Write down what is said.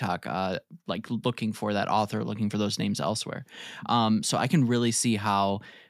uh, like looking for that author looking for those names elsewhere um, so i can really see how